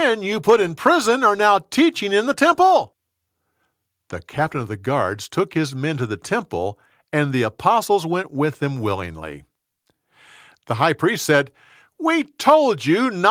you put in prison are now teaching in the temple. The captain of the guards took his men to the temple, and the apostles went with them willingly. The high priest said, We told you